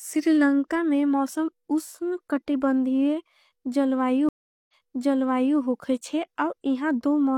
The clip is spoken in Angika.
सिरिलंका में मौसम उसन कटी बंधिये जलवायू। होगाईछे और इहां दो